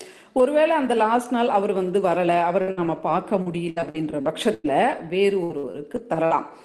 ஒருவேளை அந்த லாஸ்ட் நாள் அவர் வந்து வரலை அவரை நாம் பார்க்க முடியல அப்படின்ற பட்சத்தில் வேறு ஒருவருக்கு தரலாம்